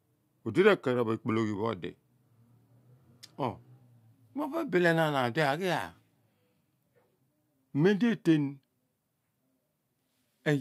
odi rakara bo ekpologhi pho odi oh mo bi bi le naan odi aghia mem di etean